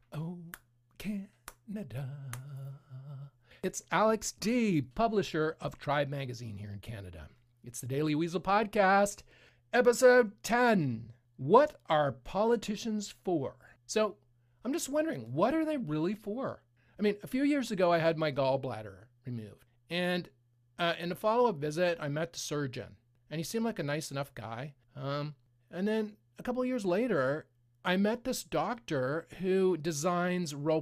Canada. It's Alex D, publisher of Tribe Magazine here in Canada. It's the Daily Weasel Podcast, episode 10. What are politicians for? So I'm just wondering, what are they really for? I mean, a few years ago, I had my gallbladder removed. And uh, in a follow up visit, I met the surgeon, and he seemed like a nice enough guy. Um, and then a couple years later, I met this doctor who designs